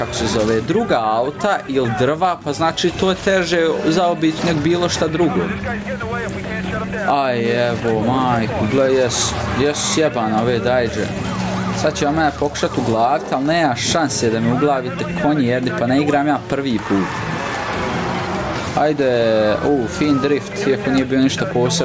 kako se zove, druga auta ili drva, pa znači to je teže za obitnjeg bilo šta drugo. Aj evo, majku, gle jes, jes sjeban ove dajđe. Sad će vam mene pokušat uglaviti, ali nema šanse da mi te konji jedni, pa ne igram ja prvi put. Ajde, u, fin drift, iako nije bio ništa posebno,